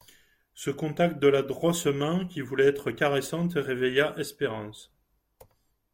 Ce contact de la grosse main qui voulait être caressante réveilla Espérance.